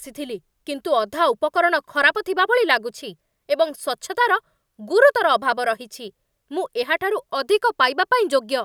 ଆସିଥିଲି, କିନ୍ତୁ ଅଧା ଉପକରଣ ଖରାପ ଥିବାଭଳି ଲାଗୁଛି, ଏବଂ ସ୍ୱଚ୍ଛତାର ଗୁରୁତର ଅଭାବ ରହିଛି। ମୁଁ ଏହାଠାରୁ ଅଧିକ ପାଇବା ପାଇଁ ଯୋଗ୍ୟ।